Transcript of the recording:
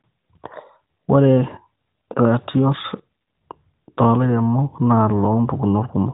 ore irr`atiot too ill`airemok naa loo mpukunot kumok.